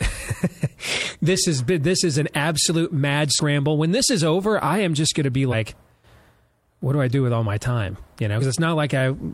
this is this is an absolute mad scramble. When this is over, I am just going to be like, what do I do with all my time? You know, because it's not like I